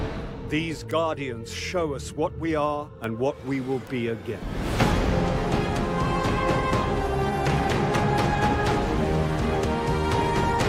These guardians show us what we are and what we will be again.